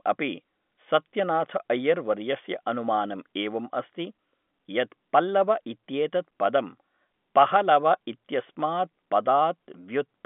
अपि सत्यनाथ अय्यर् वर्यस्य अनुमानम् एवम् अस्ति यत् पल्लव इत्येतत् पदं पहलव इत्यस्मात् पदात्